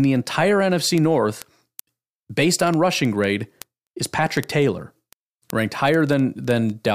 the entire NFC North, based on rushing grade, is Patrick Taylor, ranked higher than, than